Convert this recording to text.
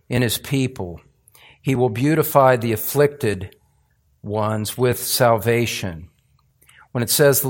in his people. He will beautify the afflicted ones with salvation. When it says the